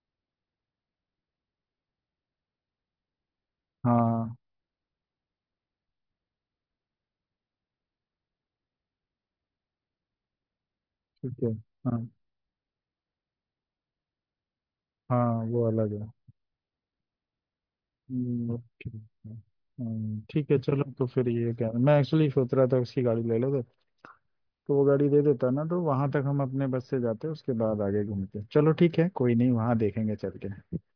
हाँ ठीक है हाँ हाँ वो अलग है हम्म, ओके हम्म, ठीक है चलो तो फिर ये क्या मैं एक्चुअली सोच रहा था उसकी गाड़ी ले लेते तो वो गाड़ी दे देता ना तो वहां तक हम अपने बस से जाते उसके बाद आगे घूमते चलो ठीक है कोई नहीं वहां देखेंगे चल के